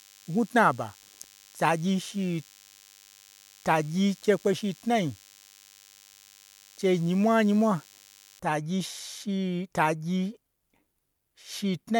gnwu tnaba, tagyi shi tagyi n chei kpe shitnai, chei nyimwa nyimwa, tagyi shitagyi shitnai